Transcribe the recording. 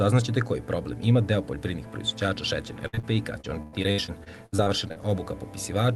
saznaćete koji problem ima deo poljoprivrednih proizvođača šećerne repe i kad će on biti rešen. Završena je obuka popisivača